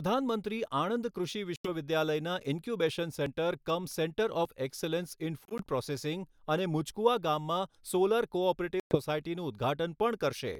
પ્રધાનમંત્રી આણંદ કૃષિ વિશ્વવિદ્યાલયનાં incubation centre cum centre of excellence in food processing અને મુજકુવા ગામમાં સોલર કો ઓપરેટિવ સોસાયટીનું ઉદ્ઘાટન પણ કરશે.